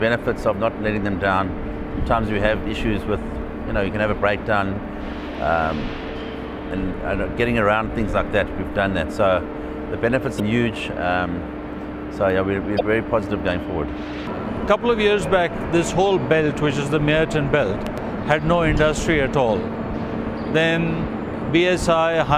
benefits of not letting them down. Sometimes you have issues with, you know, you can have a breakdown um, and, and, getting around things like that, we've done that. So the benefits been huge. Um, so yeah, we're, we're very positive going forward. A couple of years back, this whole belt, which is the Meyerton belt, had no industry at all. Then BSI,